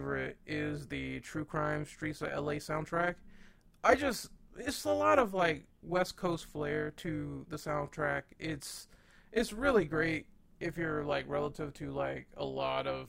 favorite is the True Crime Streets of LA soundtrack. I just it's a lot of like West Coast flair to the soundtrack. It's it's really great if you're like relative to like a lot of